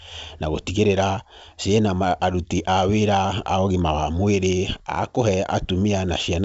na gũtigĩrĩra ciĩna ma, aruti a wĩra a ũgima wa mwĩrĩ a kũhe atumia na ciana